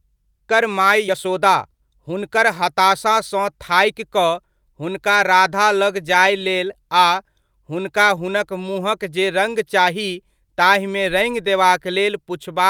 हुनकर माय यशोदा, हुनकर हताशासँ थाकि कऽ, हुनका राधा लग जाय लेल आ हुनका हुनक मुँहक जे रङ्ग चाही ताहिमे रङ्गि देबाक लेल